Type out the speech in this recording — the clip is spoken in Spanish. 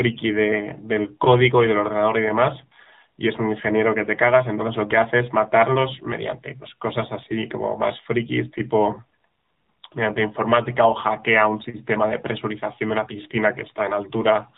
friki de, del código y del ordenador y demás, y es un ingeniero que te cagas, entonces lo que hace es matarlos mediante pues, cosas así como más frikis, tipo mediante informática o hackea un sistema de presurización de una piscina que está en altura